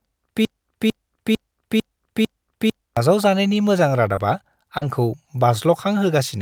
नाजावजानायनि मोजां रादाबा आंखौ बाज्ल'खांहोगासिनो